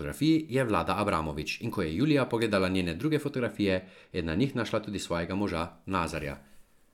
fotografiji je Vlada Abramovič, in ko je Julija pogledala njene druge fotografije, je na njih našla tudi svojega moža Nazarja.